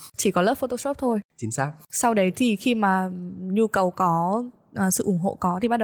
Chỉ có lớp Photoshop thôi. Chính xác. Sau đấy thì khi mà nhu cầu có à, sự ủng hộ có thì bắt đầu